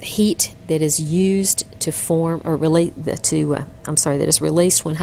heat that is used to form or relate to uh, I'm sorry that is released when